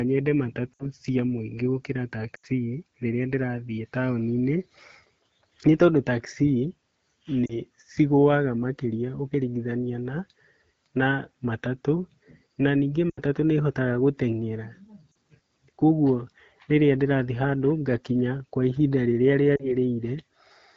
nyende matatũ cia mũingĩ gũkĩra tacii rĩrĩa ndĩrathiĩ taũni-inĩ, nĩtondũ tacii nĩcigũaga makĩria ũkĩringithania na na matatũ. Na, ningĩ matatũ nĩĩhotaga gũteng'era, kuoguo rĩrĩa ndĩrathiĩ handũ ngakinya kwa ihinda rĩrĩa rĩagĩrĩire.